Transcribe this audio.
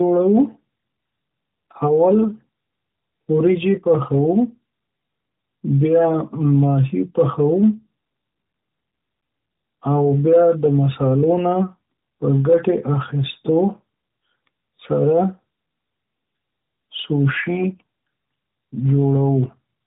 جوړو، اول وریجی پخوو، بیا ماهی پخوو او بیا د مصالحو نه په ګټی اخسو سره سوشی جوړو.